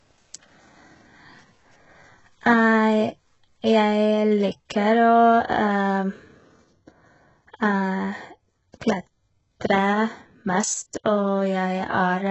Jeg liker å klatre, mest, og jeg er